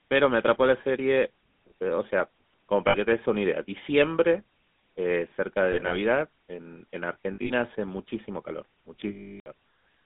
pero me atrapó la serie, eh, o sea, como para que te des una idea, diciembre, eh, cerca de Navidad, en, en Argentina hace muchísimo calor, muchísimo calor.